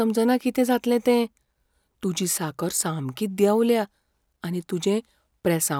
समजना कितें जातलें तें. तुजी साकर सामकी देंवल्या आनी तुजें प्रेसांवय